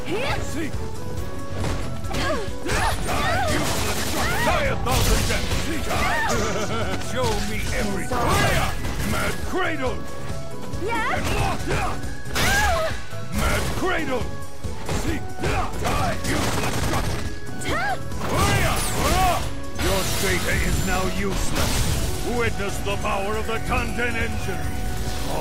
Every player! Mad Cradle! Yeah? Get lost! Ah! Mad Cradle! Seek! Die! Useless structure! Your traitor is now useless! Witness the power of the Tanden Engine!